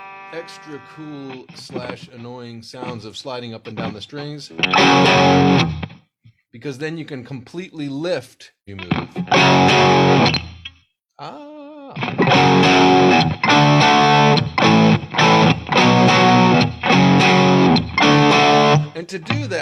extra cool slash annoying sounds of sliding up and down the strings because then you can completely lift you move. Ah. And to do